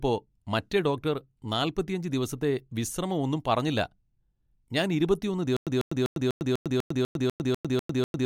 മറ്റേ ഡോക്ടർ നാൽപ്പത്തിയഞ്ച് ദിവസത്തെ വിശ്രമം ഒന്നും പറഞ്ഞില്ല . ഞാൻ ഇരുപത്തിയൊന്ന് ദിവസം